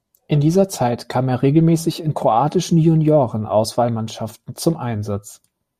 In dieser Zeit kam er regelmäßig in kroatischen Junioren-Auswahlmannschaften zum Einsatz.